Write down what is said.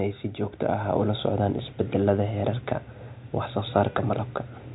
inay si joogto ah ula socdaan isbeddelada heerarka wax soo saarka malabka.